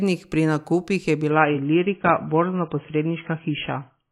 pri nakupih je bila Ilirika borznoposredniška hiša.